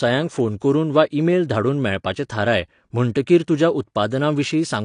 वेवसायांक फोन करून वा ईमेल धाडून मेळपाचें थाराय, म्हणटकीर तुज्या उत्पादनांविशीं सांगूंक